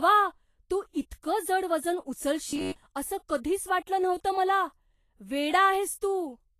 तू इतकं जड वजन उचलशील असं कधीच वाटलं नव्हतं मला, वेडा आहेस तू!